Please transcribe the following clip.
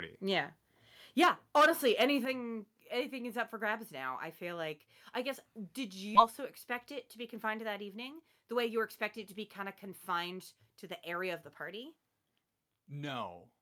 Yeah. Yeah, honestly, anything anything is up for grabs now. I feel like I guess did you also expect it to be confined to that evening? The way you were expected it to be kind of confined to the area of the party? No.